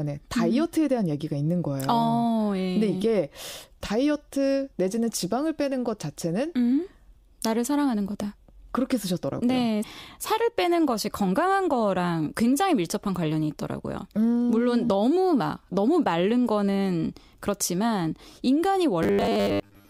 음. 다이어트에 대한 얘기가 있는 거예요. 어, 예. 근데 이게 다이어트 내지는 지방을 빼는 것 자체는 음. 나를 사랑하는 거다. 그렇게 쓰셨더라고요. 네. 살을 빼는 것이 건강한 거랑 굉장히 밀접한 관련이 있더라고요. 음. 물론 너무 막, 너무 마른 거는 그렇지만, 인간이 원래